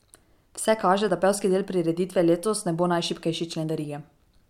Vse kaže, da pevski del prireditve letos ne bo najšibkejši člen verige.